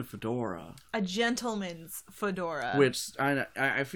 a fedora, a gentleman's fedora, which I I feel